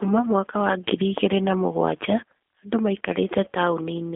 Kuma mwaka wa ngiri igĩrĩ na mũgwanja, andũ maikarĩte taũni-inĩ.